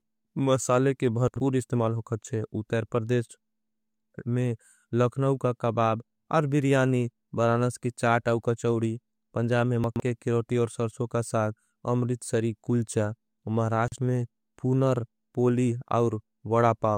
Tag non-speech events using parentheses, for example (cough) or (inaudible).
मसाले के भरपूर इस्तेमाल हो खाद छे। उतरपर्देश में (hesitation) लखनाव का कबाब और बिरियानी। बरानस की चाट और कचोड़ी, पंजा में मके की रोटी और सरसो का साथ, अमरिज सरी कुल्चा, महराश्ट में पूनर, पोली और वड़ापा